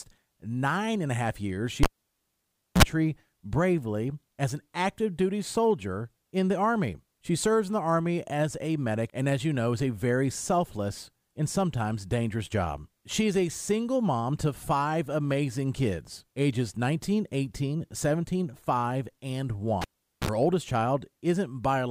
nine and a half years, she country bravely as an active duty soldier in the Army. She serves in the Army as a medic, and as you know, is a very selfless and sometimes dangerous job. She's a single mom to five amazing kids, ages 19, 18, 17, 5, and 1. Her oldest child isn't